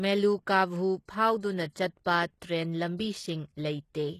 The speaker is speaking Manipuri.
ꯃꯦꯂꯨꯀꯥꯚꯨ ꯐꯥꯎꯗꯨꯅ ꯆꯠꯄ ꯇ꯭ꯔꯦꯟ ꯂꯝꯕꯤꯁꯤꯡ ꯂꯩꯇꯦ꯫